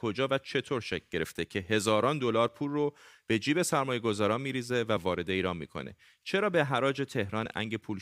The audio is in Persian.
کجا و چطور شکل گرفته که هزاران دلار پول رو به جیب سرمایه گذاران میریزه و وارد ایران میکنه چرا به حراج تهران انگ پولشویی